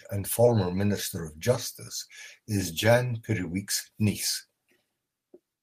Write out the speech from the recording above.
and former minister of justice, is Jan Piwnik's niece.